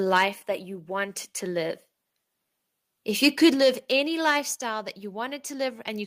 life that you want to live. If you could live any lifestyle that you wanted to live and you